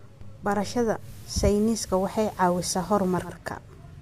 Barashada sayniska waxay caawisaa horumarka.